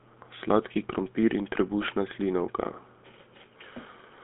Sladki krompir in trebušna slinavka.